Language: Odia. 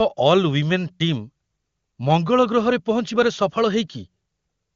ଅଲ୍ ୱିମେନ୍ ଟିମ୍ ମଙ୍ଗଳ ଗ୍ରହରେ ପହଞ୍ଚିବାରେ ସଫଳ ହେଇକି